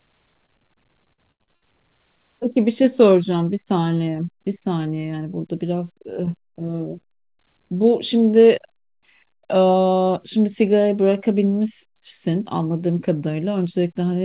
Peki bir şey soracağım. Bir saniye. Bir saniye yani burada biraz... e, e, bu şimdi Eee, şimdi sigarayı bırakabilmişsin anladığım kadarıyla. Öncelikle hani